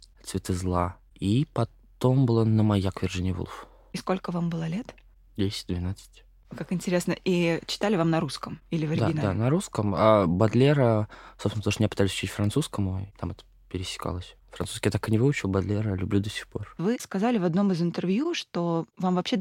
«Цветы зла», и потом было «На маяк Вирджини Вулф». И сколько вам было лет? 10-12. Как интересно. И читали вам на русском или в оригинале? Да, да на русском. А Бадлера, собственно, потому что меня пытались учить французскому, и там это пересекалось. Французский я так и не выучил, Бадлера люблю до сих пор. Вы сказали в одном из интервью, что вам вообще